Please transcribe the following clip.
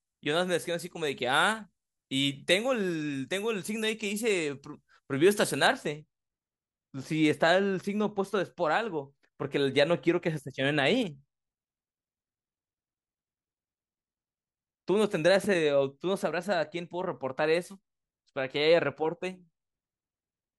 Y unas me escriben así como de que, ah, y tengo el, tengo el signo ahí que dice pro- prohibido estacionarse. Si está el signo puesto es por algo, porque ya no quiero que se estacionen ahí. Tú no tendrás, eh, o tú no sabrás a quién puedo reportar eso, pues, para que haya reporte.